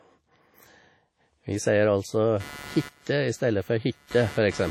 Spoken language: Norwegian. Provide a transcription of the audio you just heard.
Vi sier altså hitte istedenfor hytte, for eksempel.